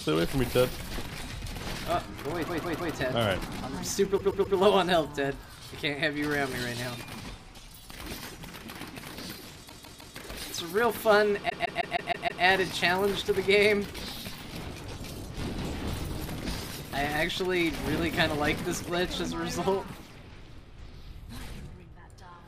stay away from me, Ted. Oh, boy, away, Ted. Alright. I'm super low on health, Ted. I can't have you around me right now. It's a real fun added challenge to the game. I actually really kind of like this glitch as a result.